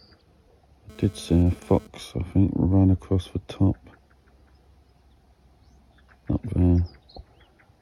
I did see a fox, I think, ran across the top. Up there.